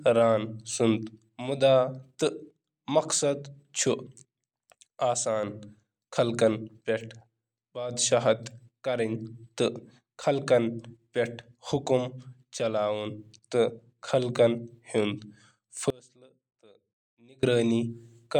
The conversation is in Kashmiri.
سُنٛد مطلب چُھ حُکُمران سُنٛد مقصد چُھ لُکن پیٚٹھ حُکوٗمت کَرُن تہٕ سماجس پیٚٹھ